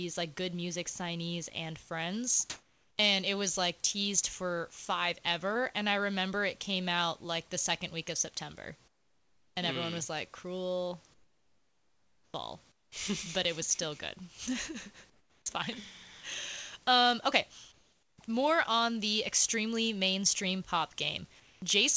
these like good music signees and friends. And it was like teased for five ever. And I remember it came out like the second week of September. And everyone mm. was like, cruel fall. but it was still good. it's fine. Um, okay. More on the extremely mainstream pop game. Jason